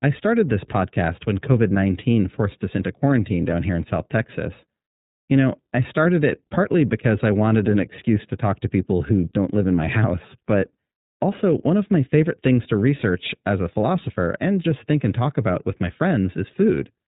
I started this podcast when COVID 19 forced us into quarantine down here in South Texas, you know, I started it partly because I wanted an excuse to talk to people who don't live in my house, but also one of my favorite things to research as a philosopher and just think and talk about with my friends is food,